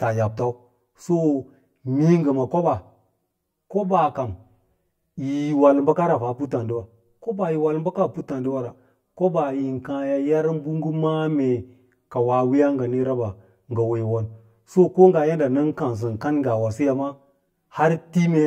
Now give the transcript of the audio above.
taa yabto so mee ngɚ ngɚ ma koɓaa kobaa kam ki yi wal bɚkara a puttààdiwa koɓaa yin kàà yi yar bɚ ngɚ malà mee ka woa wiiyàs nganiraba ngɚ hoo won, ko nga yadda nɚn kansɚn kan gawasoya maa har timii